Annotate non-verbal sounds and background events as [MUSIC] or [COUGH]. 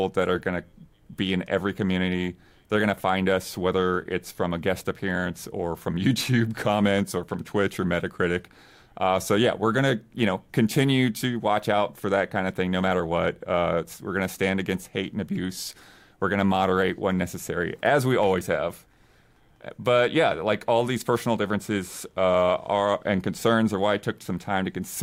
that are going to be in every community. They're going to find us whether it's from a guest appearance or from [LAUGHS] YouTube comments or from Twitch or Metacritic. Uh, so yeah, we're gonna you know continue to watch out for that kind of thing, no matter what. Uh, we're gonna stand against hate and abuse. We're gonna moderate when necessary, as we always have. But yeah, like all these personal differences uh, are and concerns are why I took some time to